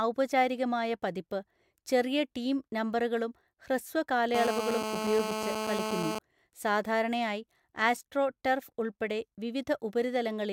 ഔപചാരികമായ പതിപ്പ്, ചെറിയ ടീം നമ്പറുകളും ഹ്രസ്വ കാലയളവുകളും ഉപയോഗിച്ച് കളിക്കുന്നു, സാധാരണയായി ആസ്ട്രോ ടർഫ് ഉൾപ്പെടെ വിവിധ ഉപരിതലങ്ങളിൽ